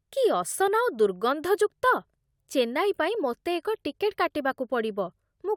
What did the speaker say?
କି ଅସନା ଓ ଦୁର୍ଗନ୍ଧଯୁକ୍ତ! ଚେନ୍ନାଇ ପାଇଁ ମୋତେ ଏକ ଟିକେଟ୍ କାଟିବାକୁ ପଡ଼ିବ, ମୁଁ